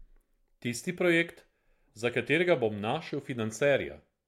Tisti projekt, za katerega bom našel financerja.